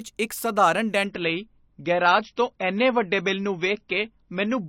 ਇੱਕ ਸਧਾਰਨ ਡੈਂਟ ਲਈ ਗ਼ੈਰਾਜ ਤੋਂ ਇੰਨੇ ਵੱਡੇ ਬਿੱਲ ਨੂੰ ਵੇਖ ਕੇ ਮੈਨੂੰ